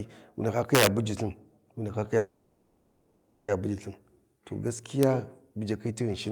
wu ndaka khiya bujilthin wu ndaka khiya bujilthin to gaskiya bugakhi ti Ghinshina